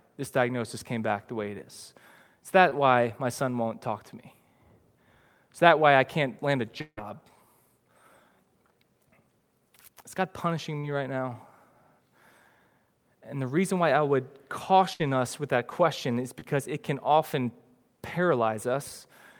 this diagnosis came back the way it is? It's that why my son won't talk to me. It's that why I can't land a job. Is God punishing me right now? And the reason why I would caution us with that question is because it can often paralyze us